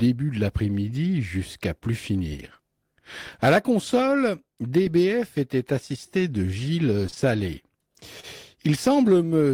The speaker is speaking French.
début de l'après-midi jusqu'à plus finir. À la console, DBF était assisté de Gilles Salé. Il semble me